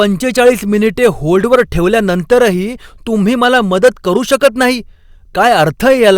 पंचेचाळीस मिनिटे होल्डवर ठेवल्यानंतरही तुम्ही मला मदत करू शकत नाही, काय अर्थय याला?